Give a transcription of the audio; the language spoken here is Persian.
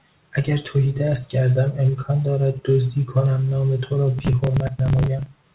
اگر تهیدست گردم امکان دارد دزدی کنم نام تو را بیحرمت نمایم